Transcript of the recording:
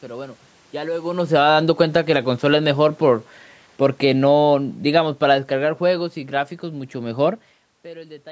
pero bueno, ya luego uno se va dando cuenta que la consola es mejor por, porque no, digamos, para descargar juegos y gráficos mucho mejor, pero el detalle